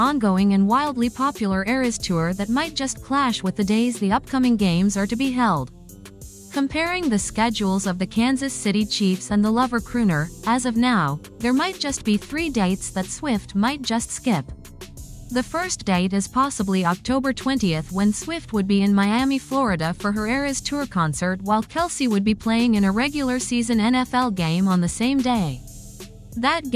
ongoing and wildly popular Eras tour that might just clash with the days the upcoming games are to be held. Comparing the schedules of the Kansas City Chiefs and the Lover Crooner, as of now, there might just be three dates that Swift might just skip. The first date is possibly October 20th when Swift would be in Miami, Florida for her Eras Tour concert while Kelce would be playing in a regular season NFL game on the same day. That